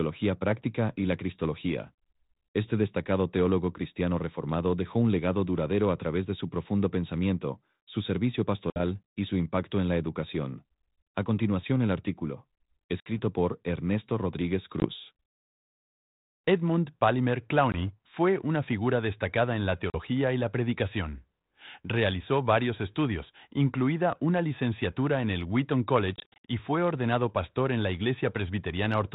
teología práctica y la cristología. Este destacado teólogo cristiano reformado dejó un legado duradero a través de su profundo pensamiento, su servicio pastoral y su impacto en la educación. A continuación el artículo, escrito por Ernesto Rodríguez Cruz. Edmund Palmer Clowney fue una figura destacada en la teología y la predicación. Realizó varios estudios, incluida una licenciatura en el Wheaton College, y fue ordenado pastor en la Iglesia Presbiteriana